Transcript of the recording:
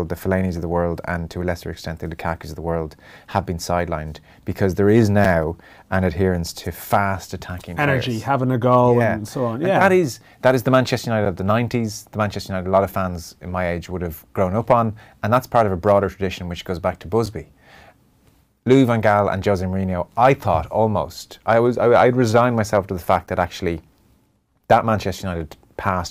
the Fellaini's of the world, and to a lesser extent the Lukakis of the world have been sidelined because there is now an adherence to fast attacking energy, players. having a goal, yeah. and so on. Yeah, and that is that is the Manchester United of the '90s. The Manchester United a lot of fans in my age would have grown up on, and that's part of a broader tradition which goes back to Busby. Louis van Gaal and Jose Mourinho, I thought almost I was I, I'd resigned myself to the fact that actually that Manchester United passed